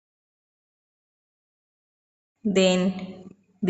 Then